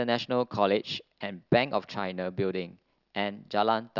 International College and Bank of China Building and Jalan